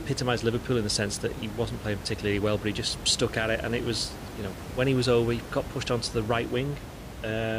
epitomised Liverpool in the sense that he wasn't playing particularly well, but he just stuck at it, and it was you know when he was over, he got pushed onto the right wing uh,